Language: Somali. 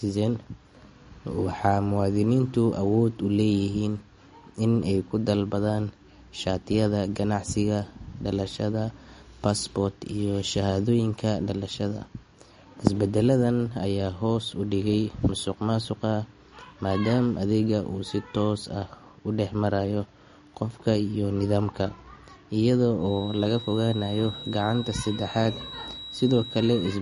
waxaa muwaadiniintu awood u leeyihiin in ay ku dalbadaan shatiyada ganacsiga, dhalashada, passport iyo shahaadooyinka dhalashada. Isbedeladan ayaa hoos u dhigay musuqmaasuqa, maadaama adeeggu uu si toos ah u dhex marayo qofka iyo nidaamka, iyada oo laga fogaanayo gacanta saddexaad. Sidoo kale,